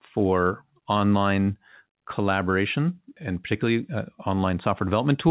for online collaboration and particularly uh, online software development